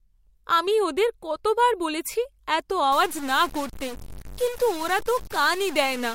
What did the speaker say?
আমি ওদের কতবার বলেছি এত আওয়াজ না করতে, কিন্তু ওরা তো কানই দেয় না।